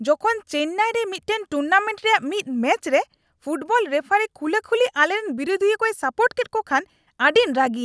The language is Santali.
ᱡᱚᱠᱷᱚᱱ ᱪᱮᱱᱱᱟᱭ ᱨᱮ ᱢᱤᱫᱴᱟᱝ ᱴᱩᱨᱱᱟᱢᱮᱱᱴ ᱨᱮᱭᱟᱜ ᱢᱤᱫ ᱢᱮᱪ ᱨᱮ ᱯᱷᱩᱴᱵᱚᱞ ᱨᱮᱯᱷᱟᱨᱤ ᱠᱷᱩᱞᱟᱹᱠᱷᱩᱞᱤ ᱟᱞᱮᱨᱮᱱ ᱵᱤᱨᱩᱫᱷᱤᱭᱟᱹ ᱠᱚᱭ ᱥᱟᱯᱳᱨᱴ ᱠᱮᱫ ᱠᱚ ᱠᱷᱟᱱ ᱟᱹᱰᱤᱧ ᱨᱟᱹᱜᱤᱭᱮᱱᱟ